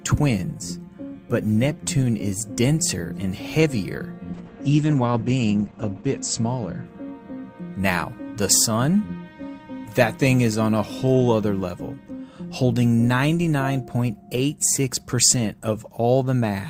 twins, but Neptune is denser and heavier, even while being a bit smaller. Now, the Sun? That thing is on a whole other level holding 99.86% of all the mass